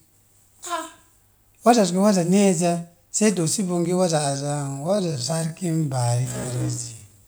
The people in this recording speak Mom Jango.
á á waza az gə waza nezzya? Sei doosi bonge waza sarkin bariki rəzzi